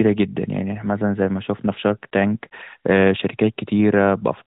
جدا يعني احنا مثلا زي ما شفنا في شارك تانك آه شركات كتيرة بأفكار